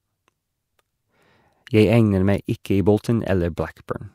- Jeg egner meg ikke i Bolton eller Blackburn.